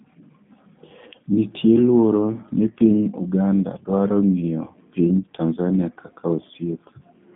nitie luoro ni piny Uganda dwaro ng'iyo piny Tanzania kaka osiep